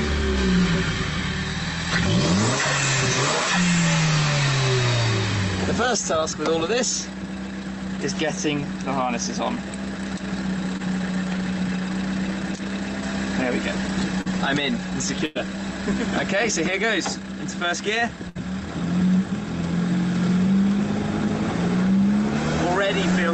task with all of this is getting the harnesses on. There we go. I'm in and secure. okay, so here goes. Into first gear. Already feels